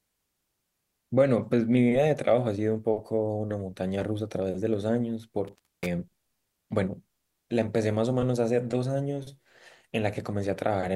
Bueno, pues mi vida de trabajo ha sido un poco una montaña rusa a través de los años porque, bueno, la empecé más o menos hace dos años en la que comencé a trabajar